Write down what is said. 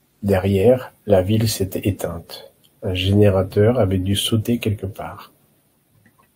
Derrière, la ville s’était éteinte: un générateur avait dû sauter quelque part.